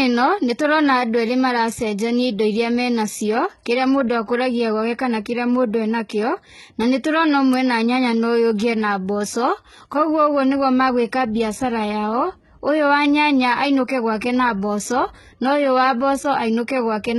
ĩno, nĩ tũrona andũ eerĩ maracenjania indo irĩa menacio, kĩrĩa mũndũ akũragia gwake kana kĩrĩa mũndũ enakio. Na nĩ tũrona ũmwe ena nyanya na ũyũ ũngũ ena mboco. Kũguo ũguo nĩguo magwĩka biacara yao. Ũyũ wa nyanya ainũke gwake na mboco na ũyũ wa mboco ainũke gwake